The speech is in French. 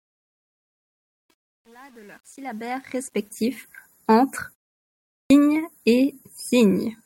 sont prononcés et occupent la de leur syllabaire respectif, entre め et や.